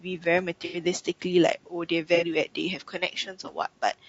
be very materialistically like oh they value add they have connections or what but